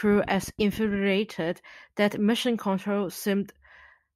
crew as "infuriated" that Mission Control seemed